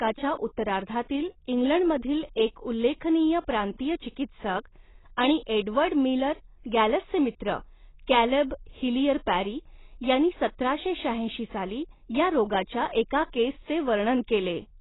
शतकाच्या उत्तरार्धातील इंग्लंडमधील एक उल्लेखनीय प्रांतीय चिकित्सक आणि एडवर्ड मिलर गॅलसचे मित्र, कॅलेब हिलियर पॅरी यांनी सतराशे शहाऐंशी साली या रोगाच्या एका केसचे वर्णन केले.